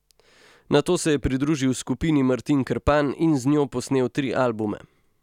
Nato se je pridružil skupini Martin Krpan in z njo posnel tri albume.